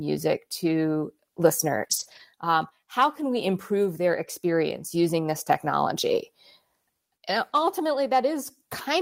music to listeners. Um, how can we improve their experience using this technology? And uh, ultimately, that is kind